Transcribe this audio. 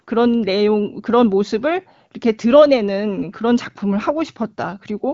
그런 내용, 그런 모습을 이렇게 드러내는 그런 작품을 하고 싶었다. 그리고